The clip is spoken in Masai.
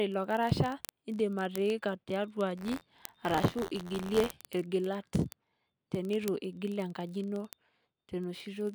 eloo lkarashaa iidim atiika te atua nkaaji arashu ing'ilee iljilaat tenetu ijiil enkaaji enoo tenoshii ntokii